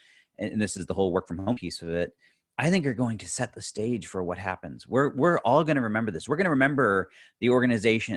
and this is the whole work from home piece of it, I think are going to set the stage for what happens. We're, we're all going to remember this. We're going to remember the organizations